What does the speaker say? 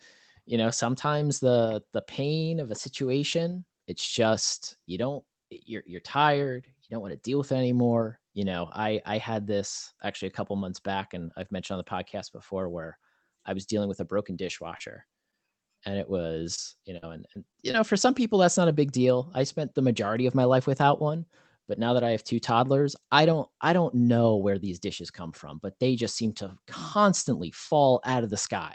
you know sometimes the the pain of a situation, it's just you don't you're you're tired, you don't want to deal with it anymore you know, I I had this actually a couple months back, and I've mentioned on the podcast before where I was dealing with a broken dishwasher, and it was you know, and, and you know, for some people that's not a big deal. I spent the majority of my life without one, but now that I have two toddlers, I don't I don't know where these dishes come from, but they just seem to constantly fall out of the sky.